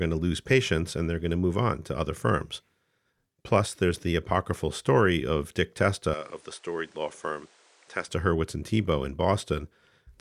going to lose patience and they're going to move on to other firms. Plus, there's the apocryphal story of Dick Testa of the storied law firm Testa, Hurwitz, and Thibeault in Boston.